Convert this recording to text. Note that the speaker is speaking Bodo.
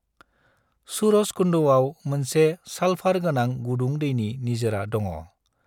सूरजकुंडआव मोनसे साल्फार गोनां गुदुं दैनि निजिरा दङ,